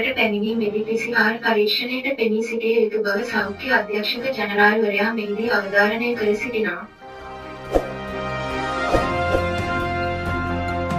පැමිණීමේදී පිසිආර් පරීක්ෂණයට පෙනී සිටිය යුතු බව සෞඛ්‍ය අධ්‍යක්ෂක ජනරාල්වරයා මෙහිදී අවධාරණය කර සිටිනවා.